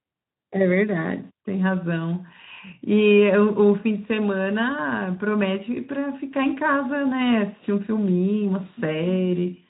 É verdade. Tem razão. E o, o fim de semana promete para ficar em casa, né? Assistir um filminho, uma série.